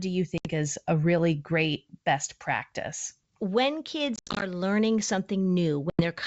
do you think is a really great best practice? when kids are learning something new, when they're